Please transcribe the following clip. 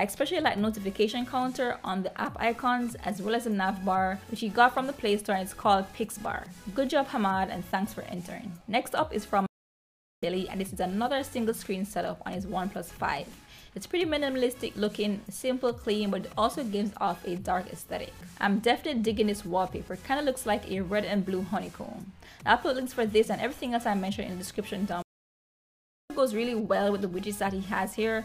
especially like notification counter on the app icons as well as the navbar which he got from the Play Store and it's called Pixbar. Good job Ahmad and thanks for entering. Next up is from Billy and this is another single screen setup on his OnePlus 5. It's pretty minimalistic looking, simple, clean, but it also gives off a dark aesthetic. I'm definitely digging this wallpaper, kinda looks like a red and blue honeycomb. I'll put links for this and everything else I mentioned in the description down goes really well with the widgets that he has here,